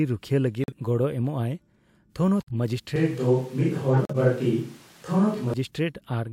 ᱨᱩᱠᱷᱤᱭᱟᱹ ᱞᱟᱹᱜᱤᱫ ᱜᱚᱲᱚ ᱮᱢᱚᱜᱟᱭ ᱛᱷᱚᱱᱚᱛ ᱢᱮᱡᱤᱥᱴᱨᱮᱴ ᱫᱚ ᱢᱤᱫᱦᱚᱲ ᱵᱟᱹᱲᱛᱤ ᱛᱷᱚᱱᱚᱛ ᱢᱮᱡᱤᱥᱴᱨᱮᱴ ᱟᱨ